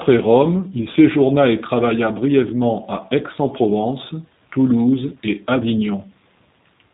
Rome, il séjourna et travailla brièvement à Aix-en-Provence, Toulouse et Avignon.